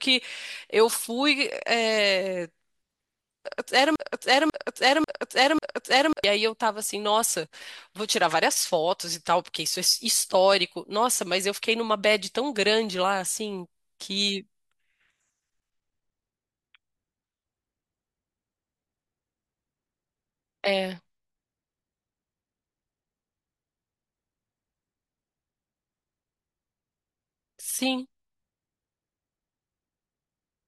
que eu fui. é, era E aí eu tava assim, nossa, vou tirar várias fotos e tal, porque isso é histórico. Nossa, mas eu fiquei numa bad tão grande lá, assim, que é, sim,